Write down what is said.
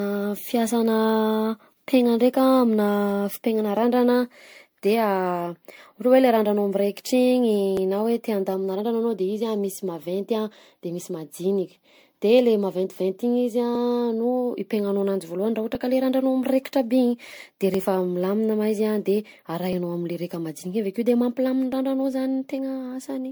Fiasanà paigna ndraika aminà fipaignana randrana de ohatra hoe le randranao miraikitra igny na hoe te handamina randrana anao de izy a misy maventy a de misy madinika; de le maventiventy igny izy a no ipaignanao ananjy voalohany raha ohatra ka le randranao miraikitra be igny, de rehefa milamina ma izy a de arahinao am'le raika madinika avy akeo de mampilamin-drandranao zany tegna asany.